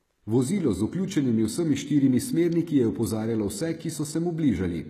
Vozilo z vključenimi vsemi štirimi smerniki je opozarjalo vse, ki so se mu bližali.